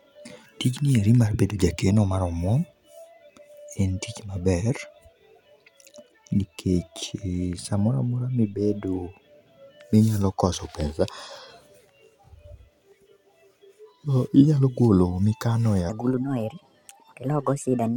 Tijni eri mar bedo jakeno mar omwom en tich maber nikech samoramora mibedo inyalo koso pesa inyalo golo mikano e agulu noero tilogo sidani